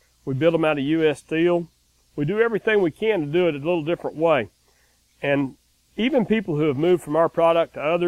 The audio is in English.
We build them out of U.S. steel. We do everything we can to do it a little different way. And even people who have moved from our product to others,